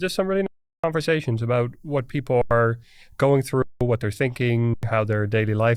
just some really conversations about what people are going through, what they're thinking, how their daily lives